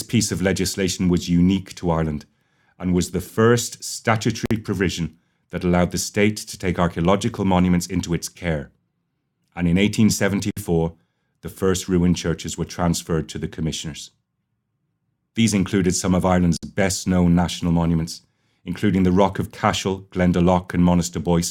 piece of legislation was unique to Ireland and was the first statutory provision that allowed the state to take archaeological monuments into its care and in 1874, the first ruined churches were transferred to the commissioners. These included some of Ireland's best known national monuments, including the Rock of Cashel, Glendalough, and Monasterboice,